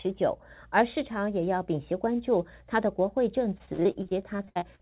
持久，而市场也要屏息关注他的国会证词，以及他在